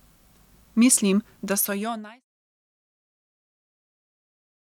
Mislim da so jo najslabše odnesli indijanci.